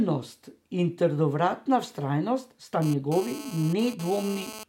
in trdovratna vztrajnost sta njegovi nedvomni